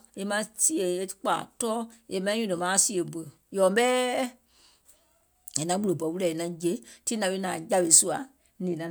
yèè maaŋ sìè kpȧȧ tɔɔ yèè maŋ nyùnò maaŋ sìè bù yɔ̀ɔ̀mɛɛ è naŋ ɓùlò bɔ wi lɛ̀ è naŋ jè tiŋ naŋ wi nȧaŋ jȧwè sùȧ nìì naŋ